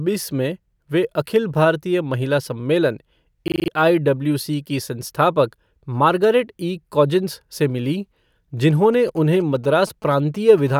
छब्बीस में, वह अखिल भारतीय महिला सम्मेलन, एआईडब्ल्यूसी की संस्थापक मार्गरेट ई कजिन्स से मिलीं, जिन्होंने उन्हें मद्रास प्रांतीय विधान